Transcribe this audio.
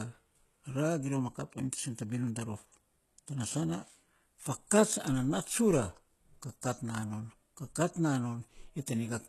ra gim on makat a sen ta binun ta rof tana sana fakats an nat tsura kakat na non ai te nainy